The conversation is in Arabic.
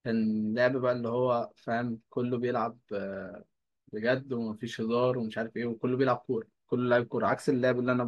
كان لعب بقى اللي هو فاهم كله بيلعب آه، بجد ومفيش هزار ومش عارف ايه وكله بيلعب كورة كله لاعب كورة عكس اللعب اللي انا